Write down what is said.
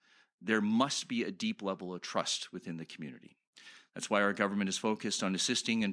there must be a deep level of trust within the community. That's why our government is focused on assisting and